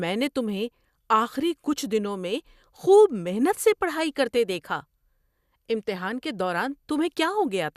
میں نے تمہیں آخری کچھ دنوں میں خوب محنت سے پڑھائی کرتے دیکھا۔ امتحان کے دوران تمہیں کیا ہو گیا